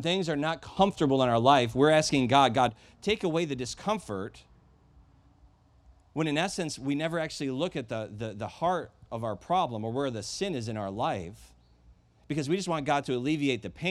things are not comfortable in our life, we're asking God, God, take away the discomfort. When in essence, we never actually look at the, the, the heart of our problem or where the sin is in our life because we just want God to alleviate the